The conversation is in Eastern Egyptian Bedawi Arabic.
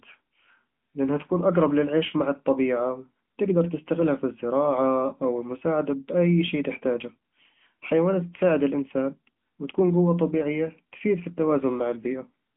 لأنها تكون أقرب للعيش مع الطبيعة وتقدر تستغلها في الزراعة أو المساعدة بأي شي تحتاجه الحيوانات تساعد الإنسان وتكون قوة طبيعية تفيد في التوازن مع البيئة